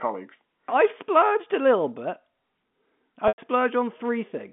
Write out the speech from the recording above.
colleagues. I've splurged a little bit. I've splurged on three